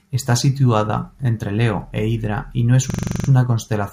Está situada entre Leo e Hydra y no es una constelación